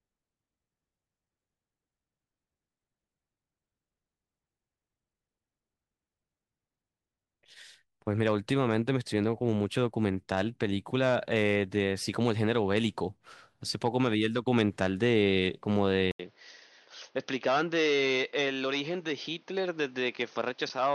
Pues mira, últimamente me estoy viendo como mucho documental, película, eh, de así como el género bélico. Hace poco me vi el documental de como de Explicaban de el origen de Hitler desde que fue rechazado